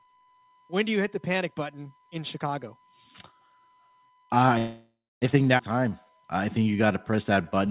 When do you hit the panic button in Chicago? Uh, I think now time. I think you got to press that button